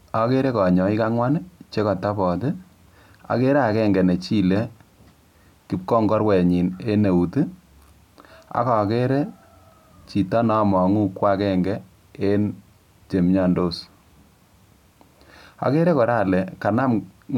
netesetai en yu?